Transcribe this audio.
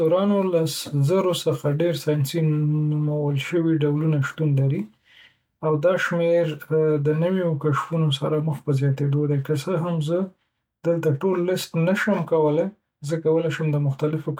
له زرو څخه ډیر ساینسي نومول شوي ډولونه شتون لري، او دا شمیر د نویو کشفونو سره مخ په زیاتیدو دی. که څه هم زه دلته ټول لیست نشم کولی، زه کولی شم د مختلفو